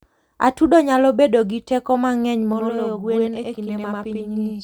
Atudo nyalo bedo gi teko mang'eny moloyo gwen e kinde ma piny ng'ich.